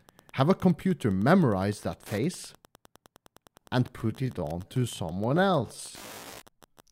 have a computer memorize that face and put it onto someone else